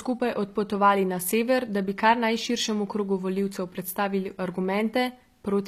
skupaj odpotovali na sever, da bi kar najširšemu krogu volivcev predstavili argumente proti